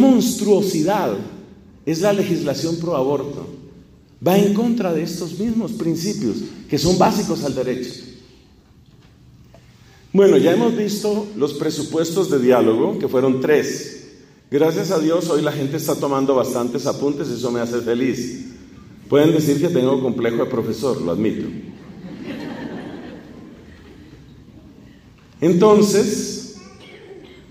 monstruosidad es la legislación pro aborto. Va en contra de estos mismos principios que son básicos al derecho. Bueno, ya hemos visto los presupuestos de diálogo, que fueron tres. Gracias a Dios hoy la gente está tomando bastantes apuntes, eso me hace feliz. Pueden decir que tengo complejo de profesor, lo admito. Entonces,